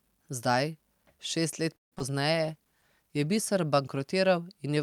Zdaj, šest let pozneje, je biser bankrotiral in je